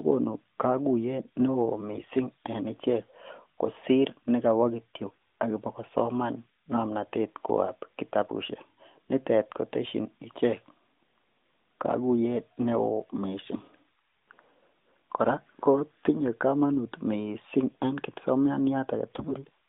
kokonu kaguyet neoo missing en ichek, kosir nikobokosoman ng'amnotet kitio en kitabusiek nitet kotesien ichek kokuyet neoo missing. Kora tinye komonuut missing en kibsomaniat agetugul